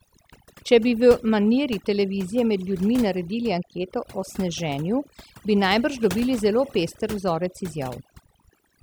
Če bi v maniri televizije med ljudmi naredili anketo o sneženju, bi najbrž dobili zelo pester vzorec izjav.